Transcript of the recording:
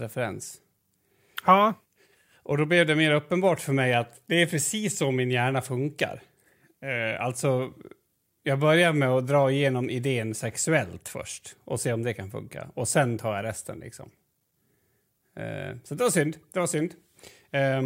referens? Ja. Och då blev det mer uppenbart för mig att det är precis så min hjärna funkar. Eh, alltså, jag börjar med att dra igenom idén sexuellt först och se om det kan funka. Och sen tar jag resten liksom. Eh, så det var synd. Det var synd. Ehm,